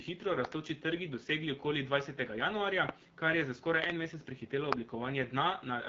hitrorastoči trgi dosegli okoli dvajsetega januarja, kar je za skoraj en mesec prehitelo oblikovanje dna na